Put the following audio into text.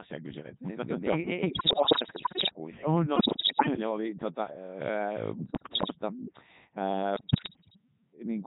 siellä kyselet. Mutta, e, tuota... e, eikö se ole artisteja kuitenkin? On, on toki. Tämä niin. oli tuota, äh, tällaista äh, niin